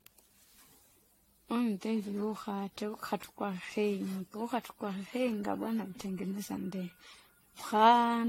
Untili uhate ukate ukwahinya kukata ukwakikinga bwana utengenesa ndii, ukaanda,